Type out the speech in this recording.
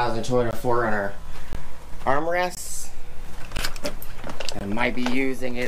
Toyota 4Runner armrests and might be using it